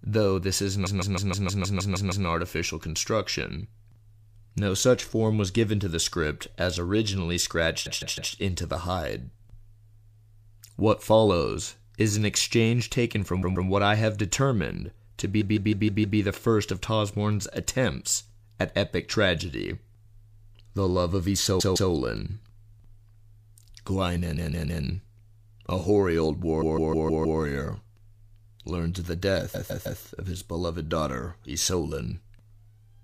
though this is an artificial construction. No such form was given to the script as originally scratched into the hide. What follows is an exchange taken from what I have determined to be the first of Tosmorn's attempts at epic tragedy The Love of Isolin. Gwynin, a hoary old warrior, learned the death of his beloved daughter, Isolin,